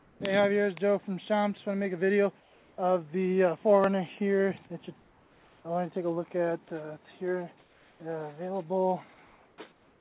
Hey Javier's Joe from Schomp. Just want to make a video of the uh, Forerunner here that you, I want to take a look at. Uh, it's here uh, available.